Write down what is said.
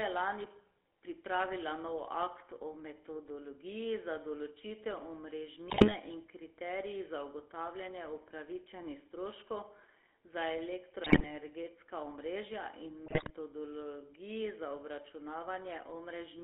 je lani pripravila novi akt o metodologiji za določitev omrežnine in kriterijih za ugotavljanje upravičenih stroškov za elektroenergetska omrežja in metodologiji za obračunavanje omrežnine.